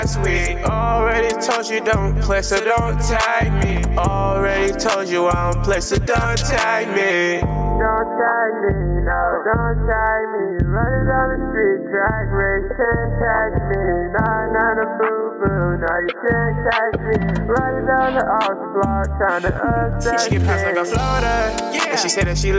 week. Already told you don't play, so don't tag me. Already told you I don't play, so don't tag me. Don't tag me, no, don't tag me. Running down the street, drag racing. trying to She get past like a floater yeah. And she said that she